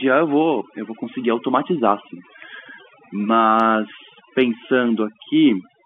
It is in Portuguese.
dia eu vou, eu vou conseguir automatizar, sim. Mas pensando aqui,